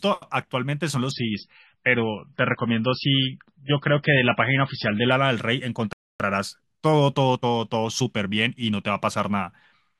actualmente son los CDs, pero te recomiendo, sí, yo creo que de la página oficial de Lana del Rey encontrarás todo, todo, todo, todo súper bien y no te va a pasar nada.